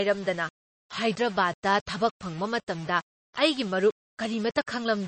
ꯍꯥꯏꯔꯝꯗꯅ ꯍꯥꯏꯗ꯭ꯔꯕꯥꯗꯇꯥ ꯊꯕꯛ ꯐꯪꯕ ꯃꯇꯝꯗ ꯑꯩꯒꯤ ꯃꯔꯨꯞ ꯀꯔꯤꯃꯇꯥ ꯈꯪꯂꯝꯗꯦ꯫